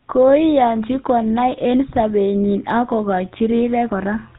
Koigachi konaak eng sabet nyi ak kokachi rirek kora